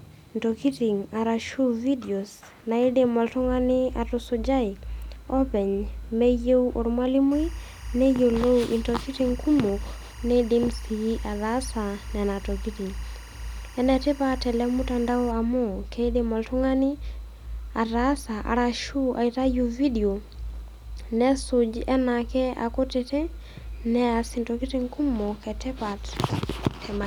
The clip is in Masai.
intokitin arashu vidios naidim oltung'ani atusujai openy meyou olmwalimui, neyolou intokitin kumok, neidim sii ataasa nena tokitin. Enetipat ele mutandao amu, keidim oltung'ani ataasa ashu aitayu vidio nesuj anaake akutiti, neas intokitin kumok e tipat e